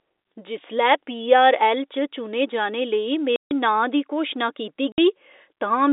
जिसलै पीआरऐल्ल च चुने जाने लेई मेरे नांऽ दी घोशना कीती गेई तां